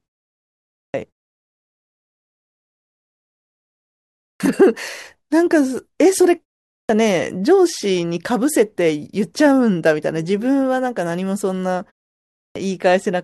い。なんかず、え、それ、かね、上司にかぶせて言っちゃうんだみたいな、自分はなんか何もそんな、言い返せな